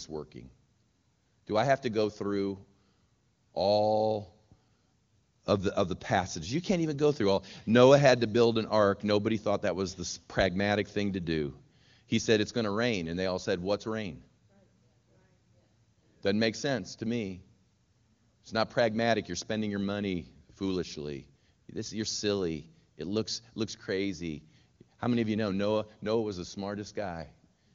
working? Do I have to go through all of the, of the passages? You can't even go through all. Noah had to build an ark. Nobody thought that was the pragmatic thing to do. He said, It's going to rain. And they all said, What's rain? Doesn't make sense to me. It's not pragmatic. You're spending your money foolishly. This, you're silly. It looks, looks crazy. How many of you know Noah? Noah was the smartest guy